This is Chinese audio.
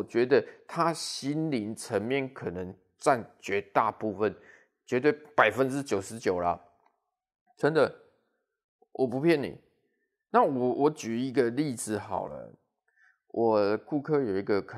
觉得它心灵层面可能占绝大部分，绝对百分之九十九了，真的。我不骗你，那我我举一个例子好了。我顾客有一个可